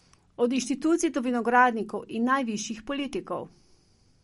Od inštitucij do vinogradnikov in najvišjih politikov.